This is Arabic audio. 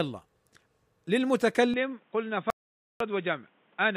يلا للمتكلم قلنا فقط مفرد وجمع أنا